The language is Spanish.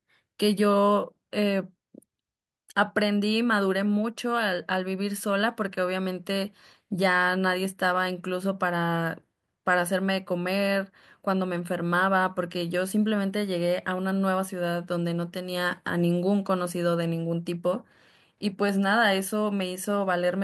que yo... eh, Aprendí y maduré mucho al, al vivir sola porque obviamente ya nadie estaba incluso para, para hacerme de comer cuando me enfermaba, porque yo simplemente llegué a una nueva ciudad donde no tenía a ningún conocido de ningún tipo. Y pues nada, eso me hizo valerme